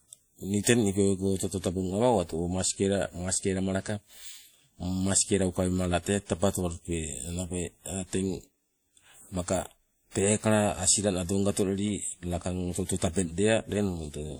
Nii tee nigoi oto oto tabeng awa owatu o maskela maskela malake, maskela ukawema late taba oto walupe, teng maka peekala aik nalong ga otoleli lakang oto oto tabeng lea lenuai.